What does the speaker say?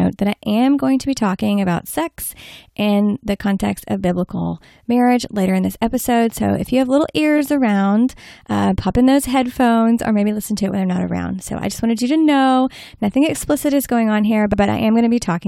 note that I am going to be talking about sex in the context of biblical marriage later in this episode. So if you have little ears around, uh, pop in those headphones or maybe listen to it when they're not around. So I just wanted you to know nothing explicit is going on here, but I am going to be talking